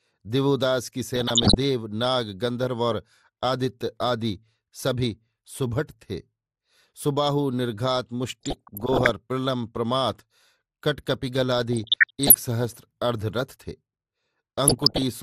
देवोदास की सेना में देव नाग गंधर्व और आदित्य आदि सभी सुभट थे सुबाहु निर्घात मुष्टिक गोहर प्रलम प्रमाथ कटकपिगल आदि एक सहस्त्र अर्धरथ थे अंकुटी